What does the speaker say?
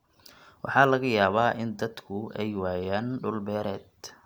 Waxaa laga yaabaa in dadku ay waayaan dhul beereed.